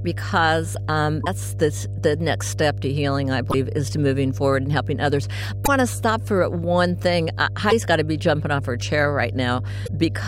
because um, that's the next step to healing, I believe, is to moving forward and helping others. want to stop for one thing. Uh, Heidi's got to be jumping off her chair right now